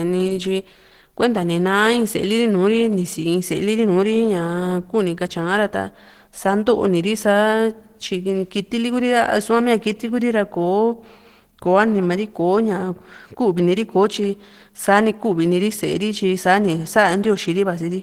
ni tyi kuenta ni na´a in sée li ri nùù ri kíni katya´ra sa ntooni ri sa tyi kiti li Kuri ra isua mía kitili Kuri ra kò´o anima ri ko´ña kuvini ri kotyi sa´ni kuvini ri sée ri tyi sa´ni sá ntioxi ri vasi ri